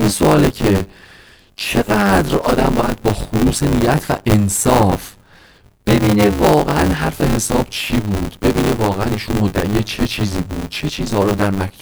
این سواله که چقدر آدم باید با خلوص نیت و انصاف ببینه واقعا حرف حساب چی بود ببینه واقعا ایشون مدعی چه چیزی بود چه چیزها رو در